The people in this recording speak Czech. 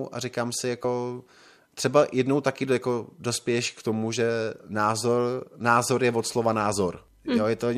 a říkám si jako, třeba jednou taky do jako dospěješ k tomu, že názor, názor je od slova názor. Mm. Jo, je to